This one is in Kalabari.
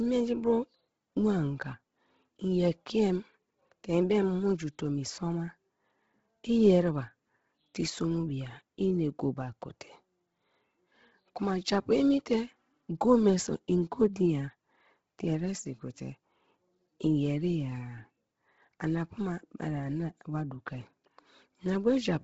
minji bro muanga en ye ekem te beem mi ju tomi soma, i ereba te i so mu bia ine goba gote. Kuma japú emi te go me so i go nin ya tie eresi gote i yerèya-a ani apu bere ani wa doku. Ina bue japu